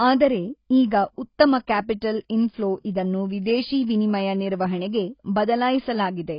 ಆದರೆ ಈಗ ಉತ್ತಮ ಕ್ಯಾಪಿಟಲ್ ಇನ್ ಫ್ಲೋ ಇದನ್ನು ವಿದೇಶಿ ವಿನಿಮಯ ನಿರ್ವಹಣೆಗೆ ಬದಲಾಯಿಸಲಾಗಿದೆ.